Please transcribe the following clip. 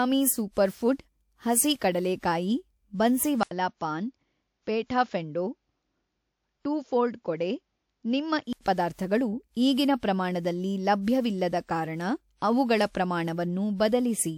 ಗ್ರಾಮೀ superfood, ಹಸಿ ಕಡಲೇಕಾಯಿ, ಬನ್ಸಿವಾಲಾ ಪಾನ್‌, ಪೇಠಾ ಫೆ಼ಂಡೊ ಟೂ ಫ಼ೋಲ್ಡ್‌ ಕೊಡೆ ನಿಮ್ಮ ಈ ಪದಾರ್ಥಗಳು ಈಗಿನ ಪ್ರಮಾಣದಲ್ಲಿ ಲಭ್ಯವಿಲ್ಲದ ಕಾರಣ ಅವುಗಳ ಪ್ರಮಾಣವನ್ನು ಬದಲಿಸಿ.